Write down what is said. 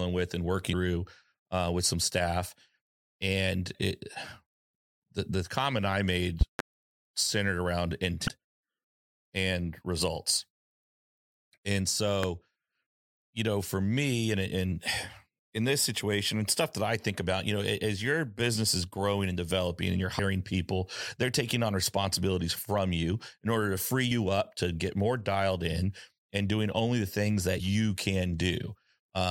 with and working through uh, with some staff, and it the the comment I made centered around intent and results. And so, you know, for me and in in this situation and stuff that I think about, you know, as your business is growing and developing and you're hiring people, they're taking on responsibilities from you in order to free you up to get more dialed in and doing only the things that you can do.